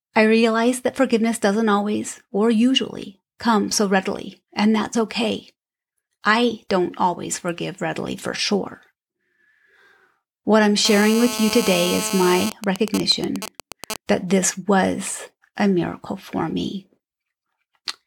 I realize that forgiveness doesn't always or usually come so readily, and that's okay. I don't always forgive readily for sure. What I'm sharing with you today is my recognition that this was a miracle for me.